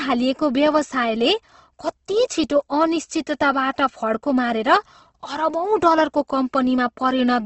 थालिएको व्यवसायले कति छिटो अनिश्चितताबाट फड्को मारेर अरबौँ डलरको कम्पनीमा परिणत